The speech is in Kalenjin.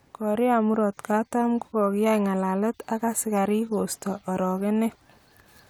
Korea murot katam kokiya ngalalet ak asikarik kosto orogenet.